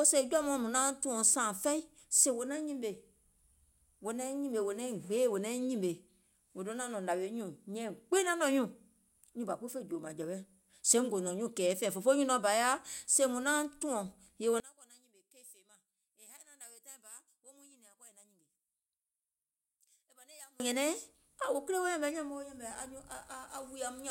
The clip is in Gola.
sèè jɔ̀ȧ mɔɔ̀ŋ mùŋ naaŋ tùɔ̀ŋ sȧȧŋ fɛi sèè wò naiŋ nyìmè wò naiŋ gbeè wò naiŋ nyìmè, wò donȧŋ nȧwèè nɔ̀ŋ nyùùŋ nyɛ̀iŋ gbiŋ naŋ nɔ̀ŋ nyùùŋ, nyùùŋ bȧ gbiŋ fè jòò mȧŋjɛ̀wɛ, sèè wo gò nɔ̀ŋ nyuùŋ kɛ̀ɛ̀fɛ̀ɛ̀, fòfoo nyùnɔ̀ɔŋ bȧ yaȧa, sèè mùŋ nauŋ tùɔ̀ŋ wò naŋ kɔ̀ wò naŋ nyìmè keì fèemȧŋ, è haì wa nȧwèè nɔŋ taìŋ bà, wo muiŋ nyɛ̀nìȧŋ kɔɔ è naŋ nyìngè, e bȧ niŋ yaȧa mùŋ nyɛ̀nɛìŋ, wò kile wo yɛ̀mɛ̀ nɛ̀ɛ̀ŋ muìŋ wo yɛ̀mɛ̀ aŋ wùìyaim